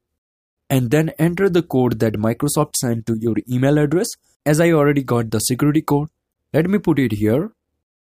and then enter the code that Microsoft sent to your email address as I already got the security code. Let me put it here.